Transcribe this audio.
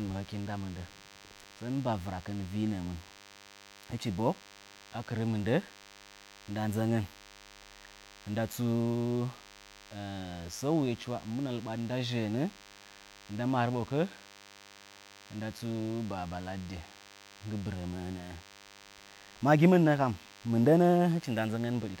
mɨn nda mɨndən. Sənsə bavɨrakɨn viinəmɨn. Hɨchi bo akɨrə mɨndə nda nəəngən, nda tsuu sə wuyechi wa hɨmɨna lɨbadɨ nda zheənə nda marɓokə, nda tsuu baba laddə ngiɨ bɨrəməə nəə. Ma gimɨnnə kam mɨndənə hɨchi nda nzəngaŋn mbɨɗi,